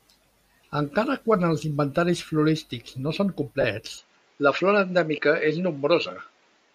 Encara quan els inventaris florístics no són complets, la flora endèmica és nombrosa.